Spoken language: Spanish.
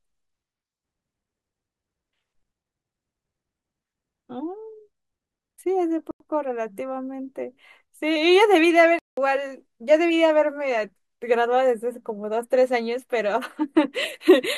¿no? Sí, hace poco relativamente. Sí, yo ya debí de haber, igual, ya debí de haberme a- graduado desde hace como dos, tres años, pero